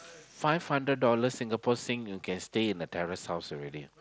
five hundred Singapore Sing you can stay in the terrace house already